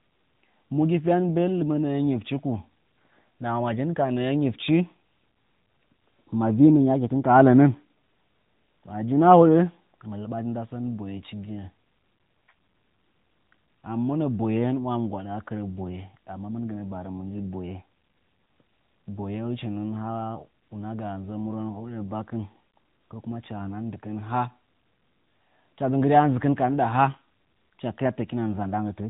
Mu gi fyan beldumə nə'ə nyifchi ku? Ndama majin ka nə'ə nyitchi ma vɨmɨn ka ha lənən, majin a hoɗə hɨna lɨɓan nda sən boye chiginə. A mɨ mona boye, boyewa, amma mɨngɨnəa barə a kɨra boye. Boye hichi nɨ hə unanga nzə murən hoɗə bakɨn ko kuma hɨcha hanan ndɨkən ha, hɨcha dzɨ nggɨrya inzikɨn ka ndɨɗa har hɨcha kɨryatɨtə hɨkina nzan ndan hɨchi